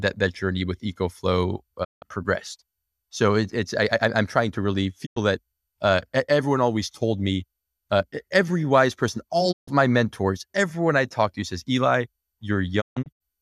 that that journey with EcoFlow progressed. So it, it's I, am trying to really feel that uh, everyone always told me, uh, every wise person, all my mentors, everyone I talk to says, Eli, you're young.